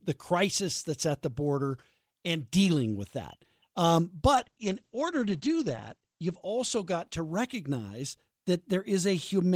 the crisis that's at the border and dealing with that. Um, but in order to do that, you've also got to recognize that there is a